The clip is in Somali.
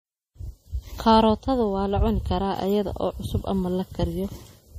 Karootadu waa la cuni karaa iyada oo cusub ama la kariyo.